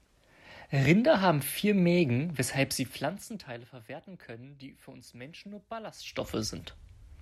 Rinder haben vier Mägen, weshalb sie Pflanzenteile verwerten können, die für uns Menschen nur Ballaststoffe sind.